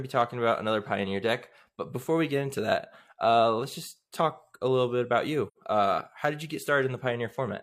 be talking about another Pioneer deck. But before we get into that, uh, let's just talk a little bit about you. Uh, how did you get started in the Pioneer format?